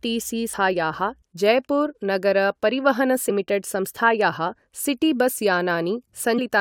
संस्थायाः जयपुर नगर परिवहन सेवा लिमिटेड् संस्थायाः सिटी बस यानानि संचालितानि